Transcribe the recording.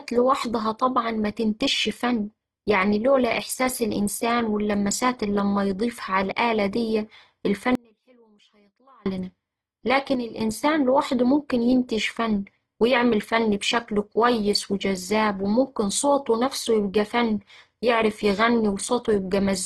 لوحدها طبعا متنتجش فن يعني لولا إحساس الإنسان واللمسات اللي أما يضيفها على الآلة دية الفن هيطلعلنا، لكن الإنسان لوحده ممكن ينتج فن ويعمل فن بشكل كويس وجذاب وممكن صوته نفسه يبقا فن يعرف يغني وصوته يبقا مزيكا